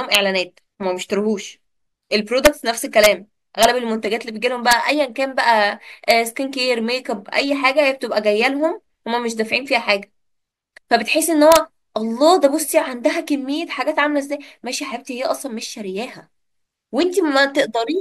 لهم اعلانات هم ما بيشتروهوش البرودكتس نفس الكلام اغلب المنتجات اللي بتجي لهم بقى ايا كان بقى آه، سكين كير ميك اب اي حاجه هي بتبقى جايه لهم هم مش دافعين فيها حاجه فبتحس ان هو الله ده بصي عندها كميه حاجات عامله ازاي ماشي يا حبيبتي هي اصلا مش شارياها وانتي ما تقدريش